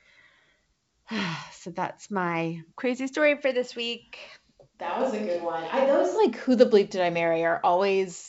so that's my crazy story for this week. That was a good one. I those like who the bleep did I marry are always